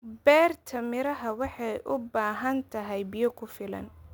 Beerta miraha waxay u baahan tahay biyo ku filan.